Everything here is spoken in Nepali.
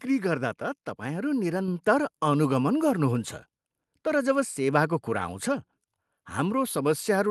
गर्दा त तपाईँहरू निरन्तर अनुगमन गर्नुहुन्छ तर जब सेवाको कुरा आउँछ, हाम्रो समस्याहरूलाई